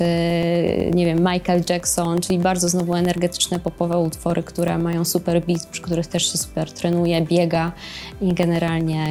nie wiem, Michael Jackson, czyli bardzo znowu energetyczne popowe utwory, które mają super beat, przy których też się super trenuje, biega i generalnie,